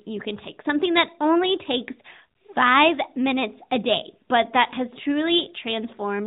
you can take, something that only takes five minutes a day, but that has truly transformed